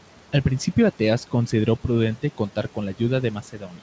Al principio Ateas consideró prudente contar con la ayuda de Macedonia.